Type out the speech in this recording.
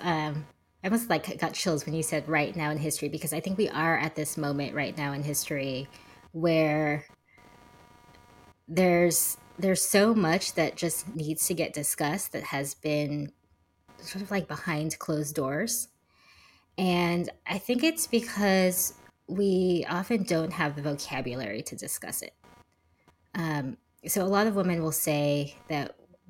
um, I almost like got chills when you said right now in history because I think we are at this moment right now in history where there's there's so much that just needs to get discussed that has been sort of like behind closed doors. And I think it's because we often don't have the vocabulary to discuss it. Um, so a lot of women will say that